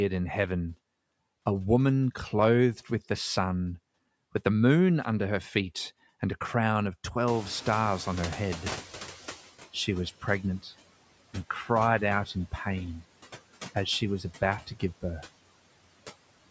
in heaven a woman clothed with the sun, with the moon under her feet, and a crown of twelve stars on her head. She was pregnant and cried out in pain as she was about to give birth.